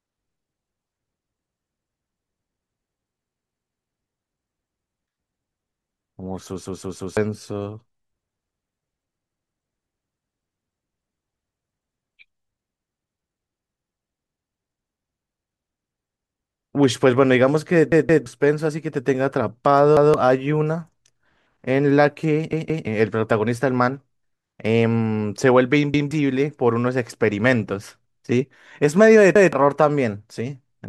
Como suspenso. Uy, pues bueno, digamos que de suspenso, así que te tenga atrapado, hay una en la que eh, el protagonista, el man, em, se vuelve invisible por unos experimentos, ¿sí? Es medio de terror también, ¿sí?